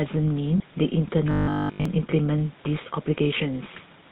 doesn't mean they internalise and implement these obligations